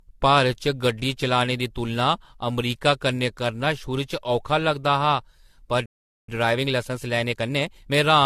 भारत च गड्डी चलाने दी तुलना अमरीका कन्नै करना शुरू च औखा लगदा हा, पर ड्राइविंग लैसन लैने कन्नै, में